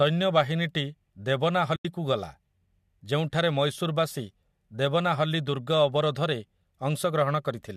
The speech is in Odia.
ସୈନ୍ୟବାହିନୀଟି ଦେବନାହଲ୍ଲୀକୁ ଗଲା, ଯେଉଁଠାରେ ମୈଶୂରବାସୀ ଦେବନାହଲ୍ଲୀ ଦୁର୍ଗ ଅବରୋଧରେ ଅଂଶଗ୍ରହଣ କରିଥିଲେ ।